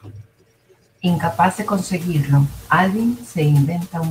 Incapaz de conseguirlo, Alvin se inventa un